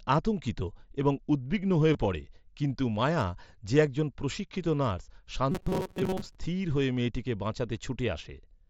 আতঙ্কিত এবং উদ্বিগ্ন হয়ে পড়ে, কিন্তুমায়া, যে একজন প্রশিক্ষিত নার্স, শান্ত এবং স্থির হয়ে মেয়েটিকে বাঁচাতে ছুটে আসে।